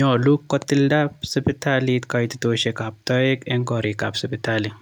nyolu kotilda sibitaliit kaitetosiekaab toeek eng korilaab sibitali